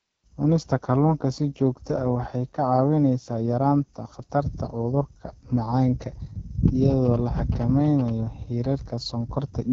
Cunista kalluunka si joogto ah waxay kaa caawinaysaa yaraynta khatarta cudurka macaanka iyadoo la xakameynayo heerarka sonkorta